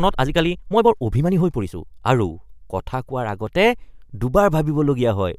কাৰণত আজিকালি মই বৰ অভিমানী হৈ পৰিছো আৰু কথা কোৱাৰ আগতে দুবাৰ ভাবিবলগীয়া হয়।